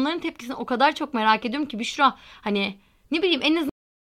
onların tepkisini o kadar çok merak ediyorum ki Büşra hani ne bileyim en azından